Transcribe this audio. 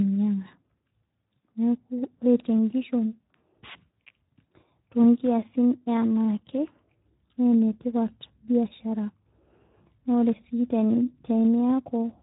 ainyang'a . Neeku ore te nkishon too nkiasin ee anake naa tipat biashara. Naa ore sii teniyaku